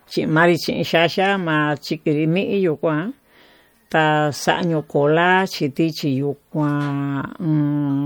chi manri xhin xhaxhi'a ma'a chikinri miyuu kuán ta'a xañio konrá chin tichi yuu, kuan